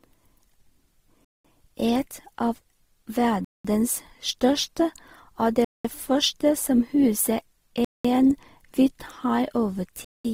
Et av verdens største, og det første som huset en hvithai over